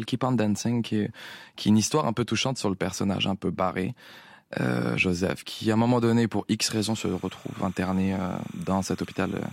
Keep on Dancing, qui est, qui est une histoire un peu touchante sur le personnage un peu barré, euh, Joseph, qui à un moment donné, pour X raisons, se retrouve interné euh, dans cet hôpital